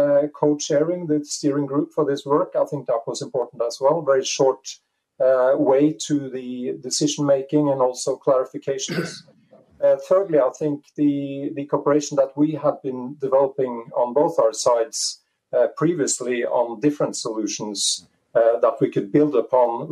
uh, co chairing the steering group for this work. I think that was important as well. Very short uh, way to the decision making and also clarifications. Uh, thirdly, I think the, the cooperation that we had been developing on both our sides uh, previously on different solutions uh, that we could build upon. We